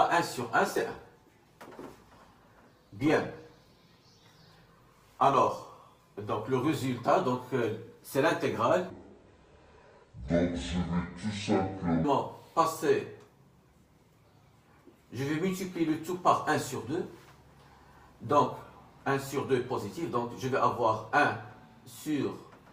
à 1 sur 1, c'est 1. Bien. Alors, donc le résultat, donc euh, c'est l'intégrale. Donc je vais tout simplement passer, je vais multiplier le tout par 1 sur 2. Donc 1 sur 2 positif, donc je vais avoir 1 sur